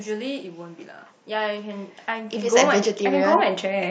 usually it won't be lah ya you can I can go home I can go home and check